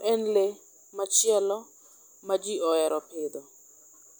en le machielo ma ji ohero pidho.